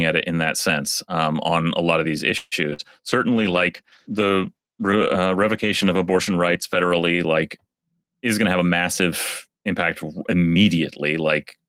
at it in that sense um, on a lot of these issues. Certainly, like the re- uh, revocation of abortion rights federally, like is going to have a massive impact immediately. Like